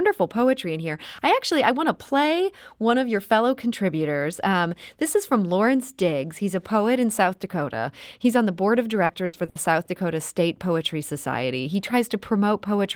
wonderful poetry in here. I actually I want to play one of your fellow contributors. Um, this is from Lawrence Diggs. He's a poet in South Dakota. He's on the board of directors for the South Dakota State Poetry Society. He tries to promote poetry